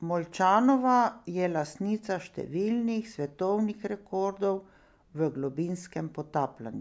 Molčanova je lastnica številnih svetovnih rekordov v globinskem potapljanju.